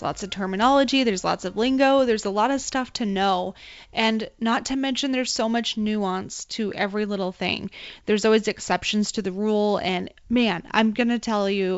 lots of terminology, there's lots of lingo, there's a lot of stuff to know. And not to mention, there's so much nuance to every little thing. There's always exceptions to the rule. And man, I'm going to tell you